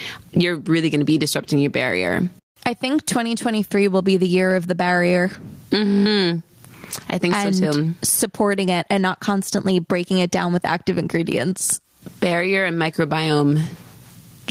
you're really going to be disrupting your barrier. I think 2023 will be the year of the barrier. Mm-hmm. I think and so too. Supporting it and not constantly breaking it down with active ingredients. Barrier and microbiome.